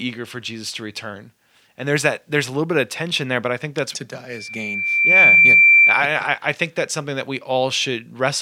eager for jesus to return and there's that there's a little bit of tension there but i think that's to die is gain yeah yeah I, I think that's something that we all should wrestle